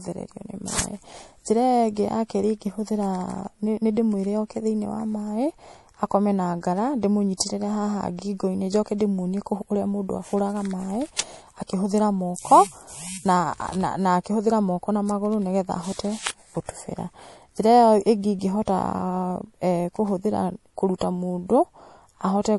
gũthererio nĩ maĩ. Njĩra ĩyo ĩngĩ ya kerĩ ingĩhũthĩra nĩndĩmwĩre oke thĩiniĩ wa maĩ, akome na ngara ndĩmũnyitĩrĩre haha ngingo-inĩ, njoke ndĩmwonie ũrĩa mũndũ ahũraga maĩ akĩhũthĩra moko na akĩhũthĩra moko na magũrũ, nĩgetha ahote gũtubĩra. Njĩra ĩyo ingĩhota kũruta mũndũ ahote